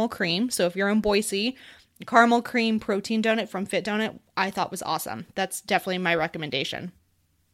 cream. So if you're in Boise, caramel cream protein donut from Fit Donut, I thought was awesome. That's definitely my recommendation.